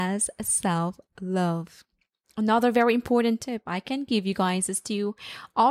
as self love. Another very important tip I can give you guys is to